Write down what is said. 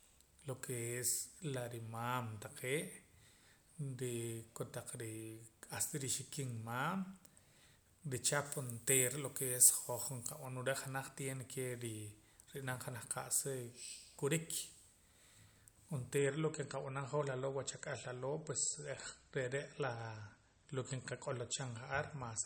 lo ke es la rimaam taqee' nrii kotaq rii hasta rixikinmaam richap onteera lo ke es hoj nqab'an ru'uum re' janaj tiene ke rii ri'nam janaj qa'sa kurik onteera lo ke qab'anam hoj laloo' wach ak'al laloo' pues reh re're' laa lo ke nqak'olocham ja'ar mas